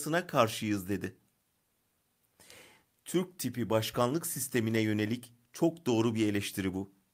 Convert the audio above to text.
karşıyız dedi. Türk tipi başkanlık sistemine yönelik çok doğru bir eleştiri bu.